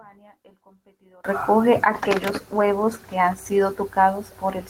Lituania el competidor recoge aquellos huevos que han sido tocados por el